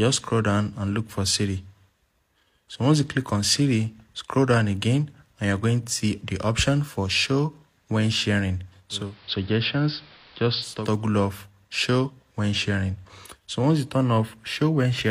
just scroll down and look for Siri. So once you click on Siri, scroll down again and you're going to see the option for show when sharing. So suggestions, just toggle off show when sharing. So once you turn off show when